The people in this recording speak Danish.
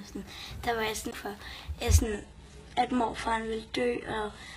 Sådan, der var jeg sådan for, at, sådan, at morfaren ville dø, og